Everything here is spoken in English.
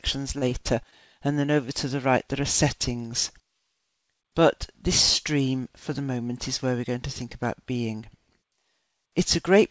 sections later, and then over to the right there are settings. But this stream, for the moment, is where we're going to think about being. It's a great